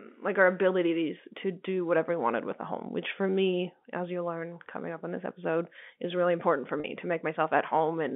like our abilities to do whatever we wanted with a home, which for me, as you'll learn coming up on this episode, is really important for me to make myself at home and